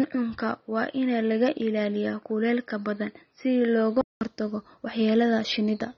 Cuncunka waa in laga ilaaliyo kulaylka ba'an si looga hortago waxyeellada shinnida.